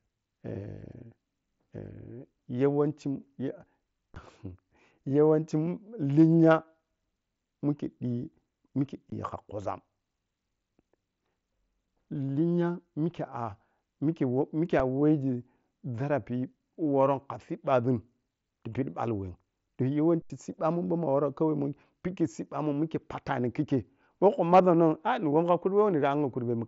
yawancin-yawa yawancin lenya ikke digi mikke kan ka khuzzam lenya mikke’a mike who mike aweji zarapi worom kasiɓɓazum tipidi balwem toh yawanci siɓɓamum ɓou ma woro kauye mun pikkei siɓɓamum mikke paƌ tam kikke bou kho mazzenun o nu angijem kha kurbe wei nira angwu kurɓe